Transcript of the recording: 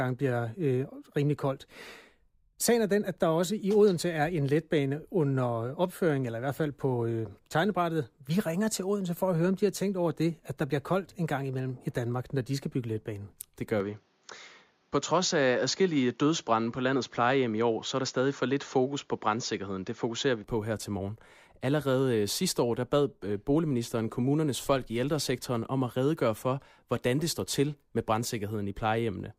gange bliver øh, rimelig koldt. Sagen er den, at der også i Odense er en letbane under opføring, eller i hvert fald på øh, tegnebrættet. Vi ringer til Odense for at høre, om de har tænkt over det, at der bliver koldt en gang imellem i Danmark, når de skal bygge letbanen. Det gør vi. På trods af forskellige dødsbrænde på landets plejehjem i år, så er der stadig for lidt fokus på brandsikkerheden. Det fokuserer vi på her til morgen. Allerede øh, sidste år, der bad øh, boligministeren kommunernes folk i ældresektoren om at redegøre for, hvordan det står til med brandsikkerheden i plejehjemmene.